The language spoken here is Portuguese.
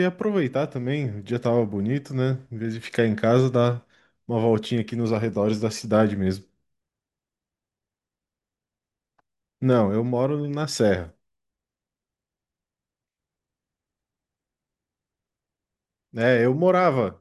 e aproveitar também. O dia tava bonito, né? Em vez de ficar em casa, dar uma voltinha aqui nos arredores da cidade mesmo. Não, eu moro na Serra. É, eu morava,